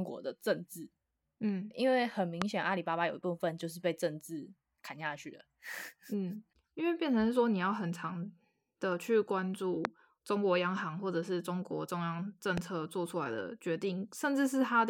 国的政治。嗯，因为很明显，阿里巴巴有一部分就是被政治砍下去的。嗯，因为变成说你要很长的去关注。中国央行或者是中国中央政策做出来的决定，甚至是他的